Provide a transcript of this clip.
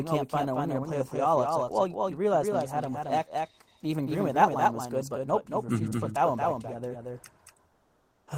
oh, we can't find a winger to play with Fiala. It's like, well, you realize when you had him with Ek, and even Greenway, that line was good, but nope, you've mm-hmm. refused mm-hmm. to put that one back together.